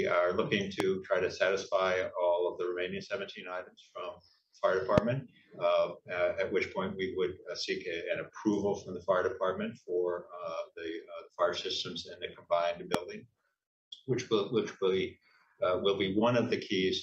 are looking to try to satisfy all of the remaining 17 items from fire department, uh, uh at which point we would uh, seek a, an approval from the fire department for uh, the fire systems in the combined building, which will, which will be, will be one of the keys